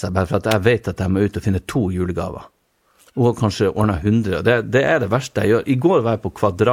bare for at jeg vet at jeg må ut og finne to julegaver. Og kanskje ordna 100. Det, det, er det verste jeg gjør. I går var jeg på Kvadrat,